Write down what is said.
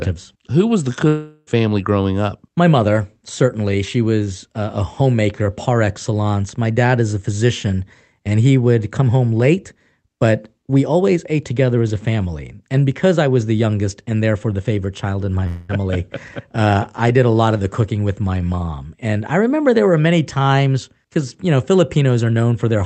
relatives. Who was the cook family growing up? My mother, certainly. She was a homemaker par excellence. My dad is a physician, and he would come home late, but we always ate together as a family. And because I was the youngest and therefore the favorite child in my family, uh, I did a lot of the cooking with my mom. And I remember there were many times because, you know, Filipinos are known for their